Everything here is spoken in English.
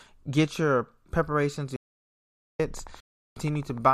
get your preparations, your kits, continue to buy